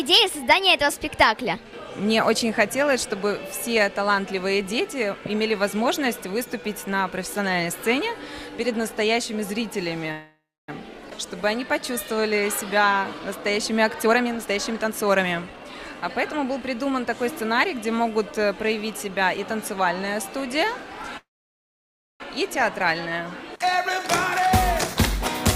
идея создания этого спектакля? мне очень хотелось, чтобы все талантливые дети имели возможность выступить на профессиональной сцене перед настоящими зрителями, чтобы они почувствовали себя настоящими актерами, настоящими танцорами. А поэтому был придуман такой сценарий, где могут э, проявить себя и танцевальная студия, и театральная. Everybody!